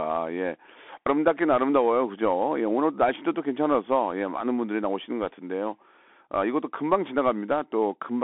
예. 아름답긴 아름다워요. 그죠? 예, 오늘 날씨도 또 괜찮아서 예, 많은 분들이 나오시는 것 같은데요. 아, 이것도 금방 지나갑니다. 또 금방